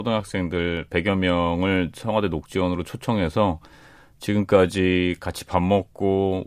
초등학생들 100여 명을 청와대 녹지원으로 초청해서 지금까지 같이 밥 먹고